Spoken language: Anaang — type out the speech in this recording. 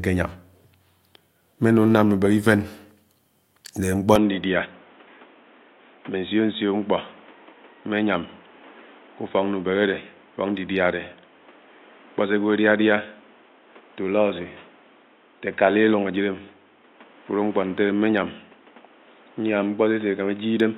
nké nyám mme nung nam mbúbéhẽ ifén adẽ mkpọ ndidiá, mmẽ nsió-nsió mkpọ mményám, kù-ùfọk ubūbèhẽ adẽ, ufọk ndidia adẽ mkpo sé ágwo adiàdiá nté uloasü, nte akali ilúng ajid m ulọk mkpo ntelẽ mmé nyam. Nyaam mkpo se esekámá ejie idém,